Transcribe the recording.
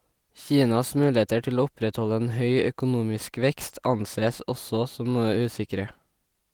Kinas muligheter til å opprettholde en høy økonomisk vekst ansees også som noe usikre.